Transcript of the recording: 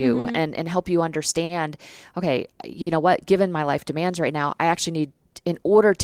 you mm-hmm. and and help you understand okay you know what given my life demands right now i actually need in order to